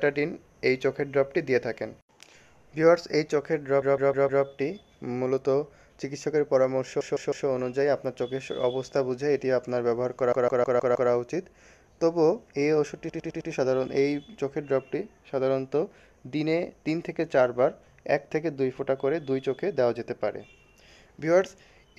প্যাটাডিন এই চোখের ড্রপটি দিয়ে থাকেন ভিওয়ার্স এই চোখের ড্রপটি মূলত চিকিৎসকের পরামর্শ অনুযায়ী আপনার চোখের অবস্থা বুঝে এটি আপনার ব্যবহার করা উচিত তবুও এই ওষুধটি সাধারণ এই চোখের ড্রপটি সাধারণত দিনে তিন থেকে চারবার এক থেকে দুই ফোঁটা করে দুই চোখে দেওয়া যেতে পারে ভিওয়ার্স